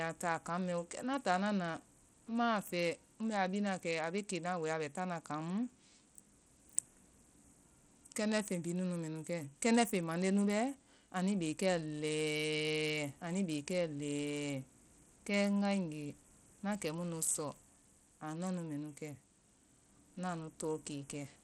mbɛa taa kan mɛɛ kɛndɛ feŋ mande nu bɛɛ anui bee kɛ lɛɛɛ. anui bee kɛ lɛɛɛ kɛ ŋgae ngee ŋna kɛmu nu sɔ anua nu mɛnu kɛ ŋnaa nu tɔɔ kee i ye.